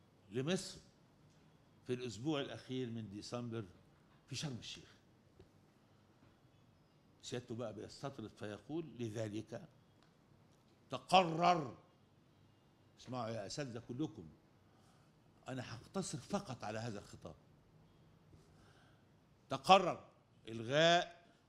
لمصر في الأسبوع الأخير من ديسمبر في شرم الشيخ سيادته بقى بيستطرد فيقول لذلك تقرر اسمعوا يا أساتذة كلكم أنا هقتصر فقط على هذا الخطاب تقرر إلغاء